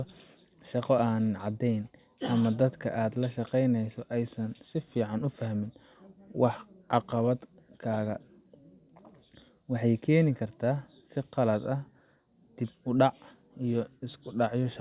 shaqo aanay caddayn, ama dadka aad la shaqeyneyso aysan si fiican u fahmin waxqabadkaaga, waxay keeni kartaa qaladaad, dib u dhac, iyo isku dhacyo